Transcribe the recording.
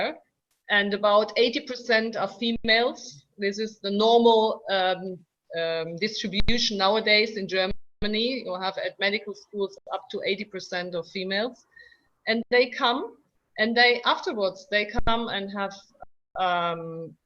and about 80% are females. This is the normal um, um, distribution nowadays in Germany. You have at medical schools up to 80% of females. And they come and they afterwards they come and have um,